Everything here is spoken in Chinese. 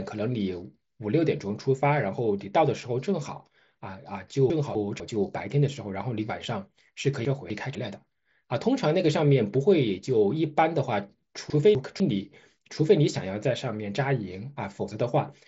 可能你五六点钟出发，然后你到的时候正好啊啊就正好就白天的时候，然后你晚上是可以开车回来的。啊，通常那个上面不会就一般的话，除除非你除非你想要在上面扎营啊，否则的话，